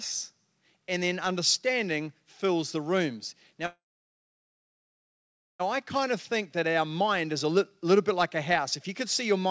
and then understanding fills the rooms. Now, I kind of think that our mind is a li- little bit like a house. If you could see your